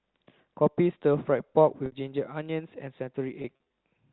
kopi stir fried pork with ginger onions and century egg